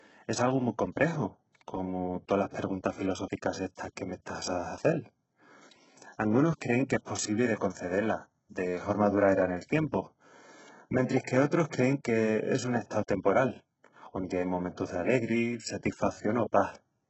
es algu mu comprexu, comu tolas perguntas filosóficas estas que m'estás a hazel... Angunus crein qu'es possibli de concedé-la de horma duraera nel tiempu, mentris que otrus crein que es un estau temporal, ondi ain momentus d'alegri, satisfación o pas.